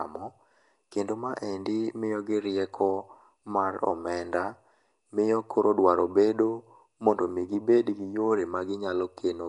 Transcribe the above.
yamo. Kendo maendi miyogi rieko mar omenda, miyo koro dwaro bedo ni gibed gi yore ma ginyalo keno